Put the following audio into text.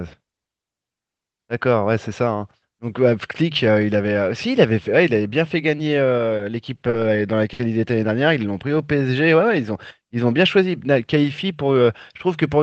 D'accord, ouais, c'est ça. hein. Donc ouais, Flick, euh, il avait, euh, si, il avait fait, ouais, il avait bien fait gagner euh, l'équipe euh, dans laquelle il était l'année dernière. Ils l'ont pris au PSG. Ouais, ouais, ils ont, ils ont bien choisi Na- Kaifi pour. euh, je trouve que pour